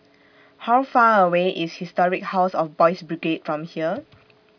How Far away IS Historic House of Boys' Brigade from here